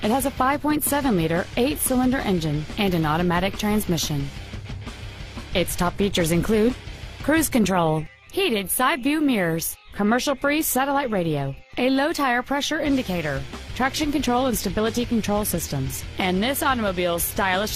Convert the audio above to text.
It has a 5.7-liter eight-cylinder engine and an automatic transmission. Its top features include cruise control, heated side view mirrors, commercial-free satellite radio, a low-tire pressure indicator, traction control and stability control systems. And this automobile's stylish